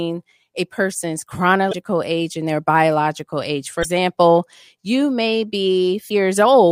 a person's chronological age and their biological age. For example, you may be years old